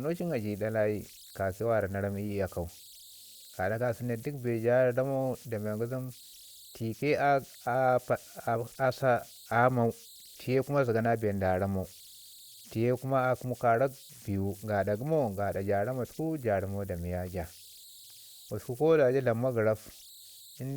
pəno cin kayi ɗa layi ka ki mi na rami akau. Gaɗa ka sau ne duk bee ja ramau nda miya ngizim tike a a- pa- a- asa- ammau kuma zəga na bee nda ramau tike kuma a kəmu karak yaɗa gəmo kaɗa ja rama tuku ja ramau da miya ja. Gusku ko da ja dlam magəraf inde